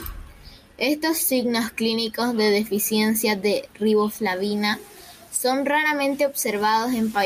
Estos signos clínicos de deficiencia de riboflavina son raramente observados en